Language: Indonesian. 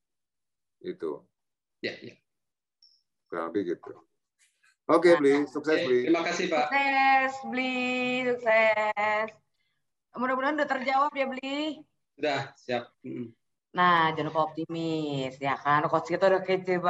Itu. Ya, ya. Kurang lebih gitu. Oke, okay, Bli. Sukses, Bli. Terima kasih, Pak. Sukses, Bli. Sukses. Mudah-mudahan udah terjawab ya, Beli. Udah, siap. Nah, jangan lupa optimis, ya kan? Coach kita udah kece